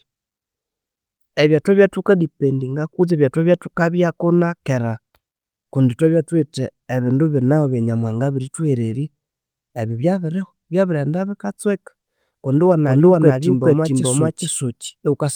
Ebyathwabya thukadependingaku kutsi ebyathwabya thukabyaku nakera kundi thwabya thuwithe ebindu bineho ebyanyamuhanga abirithuhererya ebyo byabiriho byabiriyenda bikatsweka. Kundi wanabya wukathimba omokyisukyi